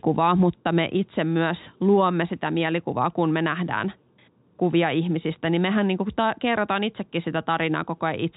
mutta me itse myös luomme sitä mielikuvaa, kun me nähdään kuvia ihmisistä, niin mehän niin ta- kerrotaan itsekin sitä tarinaa koko ajan